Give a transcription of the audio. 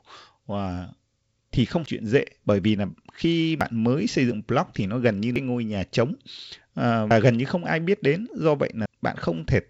uh, thì không chuyện dễ bởi vì là khi bạn mới xây dựng blog thì nó gần như là cái ngôi nhà trống à, và gần như không ai biết đến do vậy là bạn không thể